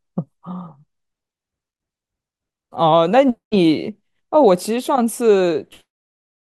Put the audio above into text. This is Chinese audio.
啊哦，那你，哦，我其实上次